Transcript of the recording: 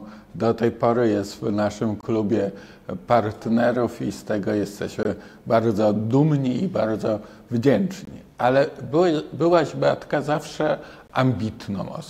Do tej pory jest w naszym klubie partnerów i z tego jesteśmy bardzo dumni i bardzo wdzięczni. Ale byłaś, Beatka, zawsze ambitną